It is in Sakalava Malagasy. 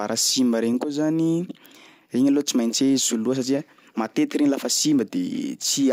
simba regny koa zany, regny aloha tsy maintsy soloa satria matetiky regny lafa simba de tsy